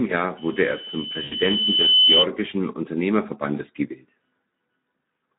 Jahr wurde er zum Präsidenten des "Georgischen Unternehmerverbandes" gewählt.